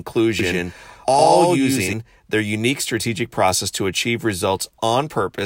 inclusion, all using their unique strategic process to achieve results on purpose,